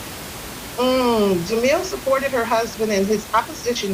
Umm Jamil supported her husband in his opposition